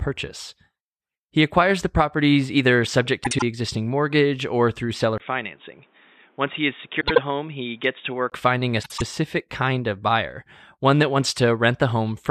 purchase. He acquires the properties either subject to the existing mortgage or through seller financing. Once he has secured the home, he gets to work finding a specific kind of buyer, one that wants to rent the home from